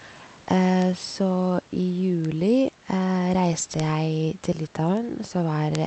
Så i juli reiste jeg til Litauen, så var